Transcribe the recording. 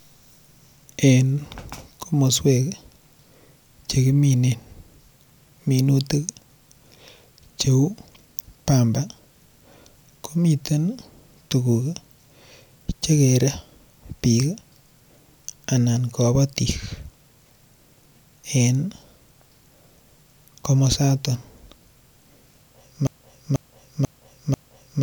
En komoswek Che kiminen minutik cheu pamba komiten tuguk Che kere bik Anan kabatik en komosaton